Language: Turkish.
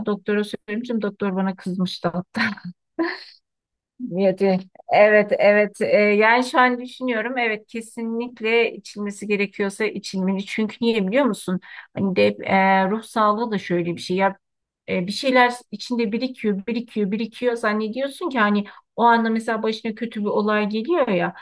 doktora söylemiştim. Doktor bana kızmıştı Niyeti. Evet, evet. Ee, yani şu an düşünüyorum. Evet, kesinlikle içilmesi gerekiyorsa içilmeli. Çünkü niye biliyor musun? Hani de e, ruh sağlığı da şöyle bir şey. Ya e, bir şeyler içinde birikiyor, birikiyor, birikiyor. Zannediyorsun ki hani o anda mesela başına kötü bir olay geliyor ya.